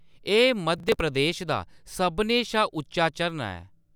एह्‌‌ मध्य प्रदेश दा सभनें शा उच्चा झरना ऐ।